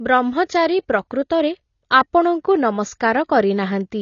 ବ୍ରହ୍ମଚାରୀ ପ୍ରକୃତରେ ଆପଣଙ୍କୁ ନମସ୍କାର କରିନାହାନ୍ତି ।